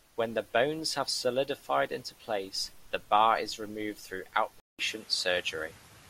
When the bones have solidified into place, the bar is removed through outpatient surgery.